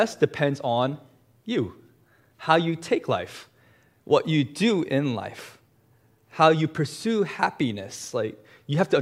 depends on you, how you take life, what you do in life, how you pursue happiness. Like, you have to